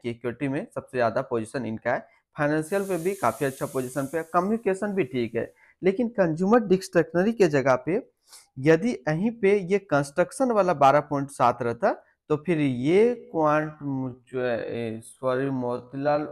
कि इक्विटी में सबसे ज़्यादा पोजिशन इनका है फाइनेंशियल पे भी काफ़ी अच्छा पोजिशन पे है कम्युनिकेशन भी ठीक है लेकिन कंज्यूमर डिक्शनरी के जगह पे यदि यहीं पे ये कंस्ट्रक्शन वाला बारह पॉइंट सात रहता तो फिर ये क्वांट सॉरी मोतीलाल